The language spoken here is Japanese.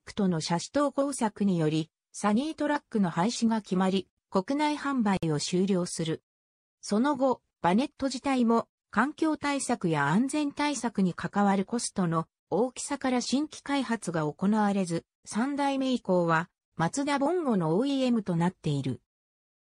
クとの車種統合策により、サニートラックの廃止が決まり、国内販売を終了する。その後、バネット自体も環境対策や安全対策に関わるコストの大きさから新規開発が行われず、三代目以降は、松田ボンゴの OEM となっている。